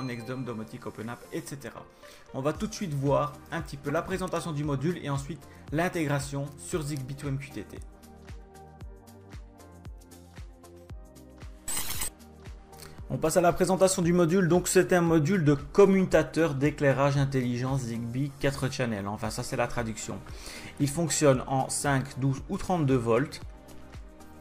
NextDOM Domotic OpenApp, etc. On va tout de suite voir un petit peu la présentation du module et ensuite l'intégration sur Zigbee to MQTT. On passe à la présentation du module. Donc c'est un module de commutateur d'éclairage intelligent Zigbee 4 channel Enfin ça c'est la traduction. Il fonctionne en 5, 12 ou 32 volts.